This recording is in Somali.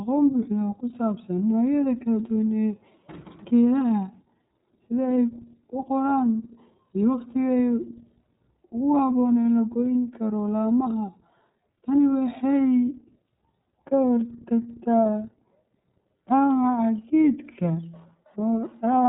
aqoon buuxda oo ku saabsan noocyada kala duwan ee geedaha, sida ay u koraan, iyo waqtiga ugu habboon ee la goyn karo laamaha. Tani waxay ka hortagtaa dhaawaca geedka oo dhaawac